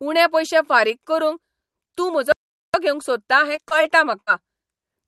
उणे पयशे फारीक करून तूं म्हजो घेवंक सोदता हें कळटा म्हाका.